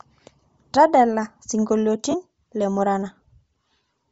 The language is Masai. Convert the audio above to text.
tadala singolioti le murana